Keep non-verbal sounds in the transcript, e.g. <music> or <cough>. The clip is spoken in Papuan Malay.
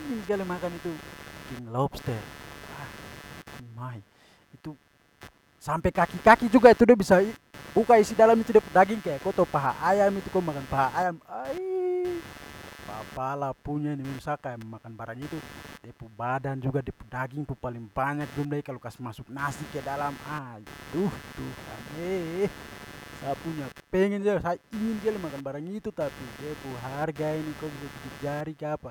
ingin skali makan itu king lobster, wah, kimai <noise> itu sampai kaki-kaki juga tu da bisa buka isi dalam itu da pu daging kayak ko tau paha ayam itu ko makan paha ayam, aih, papala punya ini memang, sa kayak makan barang itu. Da pu badan juga da pu daging tu paling banyak. Belum lagi kalau kasi masuk nasi ke dalam, aduh tuhan e, sa punya pengen saja. Sa ingin skali makan barang itu tapi da pu harga ini ko bisa gigit jari kapa.